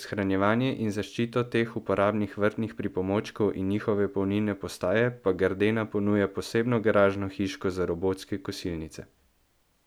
shranjevanje in zaščito teh uporabnih vrtnih pomočnikov in njihove polnilne postaje pa Gardena ponuja posebno garažno hiško za robotske kosilnice.